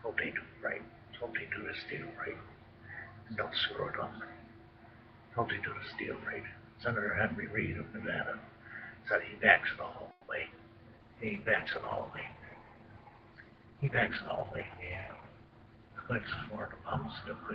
Hope they do it right. Hope they do this deal right. And don't screw it up. Hope they do this deal right. Senator Harry Reid of Nevada said he backs it all way. He backs it all way. He backs it all the Yeah places